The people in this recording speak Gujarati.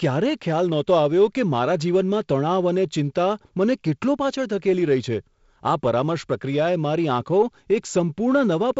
ક્યારેય ખ્યાલ નહોતો આવ્યો કે મારા જીવનમાં તણાવ અને ચિંતા મને કેટલો પાછળ ધકેલી રહી છે. આ પરામર્શ પ્રક્રિયાએ મારી આંખો એક સંપૂર્ણ નવા